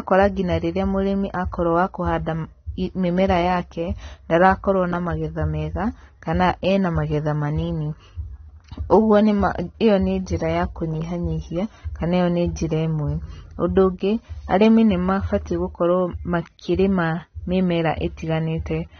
ũgakora nginya rĩrĩa mũrĩmi akorwo wa kũhanda mĩmera yake, ndarakorwo na magetha mega, kana ena magetha manini. Ũguo ĩyo nĩ njĩra ya kũnyihanyihia, kana ĩyo nĩ njĩra ĩmwe. Ũndũ ũngĩ, arĩmi nĩ mabatiĩ gũkorwo makĩrĩma mĩmera ĩtiganĩte.